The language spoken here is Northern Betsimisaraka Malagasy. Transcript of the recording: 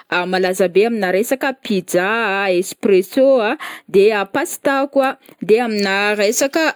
malaza be amina resaka pizza a, esspresô a,de pasta koa. De amina resaka